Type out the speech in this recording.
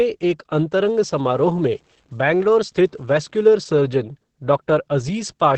एक अंतरंग समारोह में बैंगलोर स्थित वैस्कुलर सर्जन डॉक्टर अज़ीज़